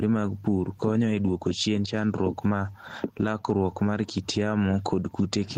mag pur konyo e duoko chien chandruok ma lokruok mar kit yamo kod kute